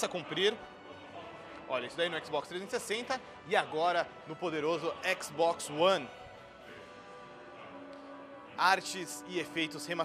a cumprir. Olha, isso daí no Xbox 360 e agora no poderoso Xbox One. Artes e efeitos